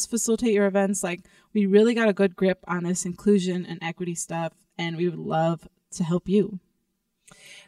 facilitate your events. Like we really got a good grip on this inclusion and equity stuff, and we would love to help you.